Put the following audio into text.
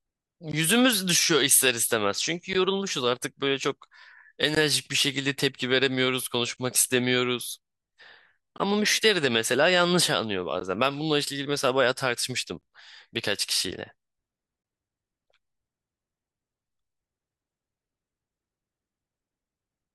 yüzümüz düşüyor ister istemez. Çünkü yorulmuşuz artık böyle çok enerjik bir şekilde tepki veremiyoruz, konuşmak istemiyoruz. Ama müşteri de mesela yanlış anlıyor bazen. Ben bununla ilgili mesela bayağı tartışmıştım birkaç kişiyle.